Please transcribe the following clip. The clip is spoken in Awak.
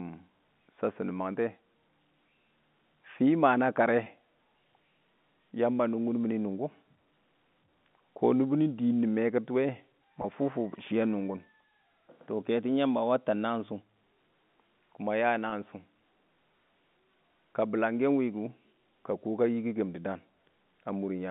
shasshɪm nɪ mangtɛ, fɪ ma na karrɛ Yamba nʊngɪ nɪ mɪnɪ nʊngɔ, kɔ nɪbɔ nɪ dɪɪn nɪ mɛkɪr tɔ wɛ, tɔ kɛtɔn Yamba wɔ a tab naan shʊ, ma ya naan shʊ. Ka bɪlang kɛ ɪng wɪ kʊ ka kɔ ka yɪkɪkɛm dɪ daan a mʊrɪn yam